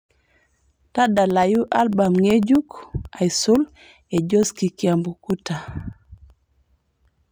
tadalayu albam ng'ejuk aisul e josky kiambukuta